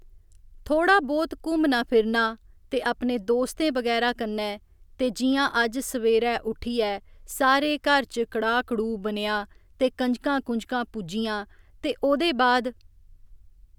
थोह्‌ड़ा बहुत घूमना फिरना ते अपने दोस्तें बगैरा कन्नै ते जि'यां अज्ज सवेरै उठियै सारे घर च कढ़ा कढ़ू बनेआ ते कंजकां कूजकां पूज्जियां ते ओह्दे बाद